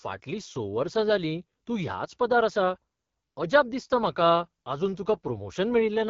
फाटलीं स वर्सां जालीं तूं ह्याच पदार आसा. अजाप दिसता म्हाका आजून तुका प्रमोशन मेळिल्लें